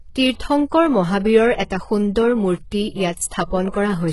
তীৰ্থংকৰ মহাবীৰৰ এটা সুন্দৰ মূৰ্তি ইয়াত স্থাপন কৰা